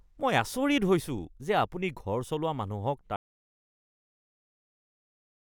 মই আচৰিত হৈছো যে আপুনি ঘৰ চলোৱা মানুহক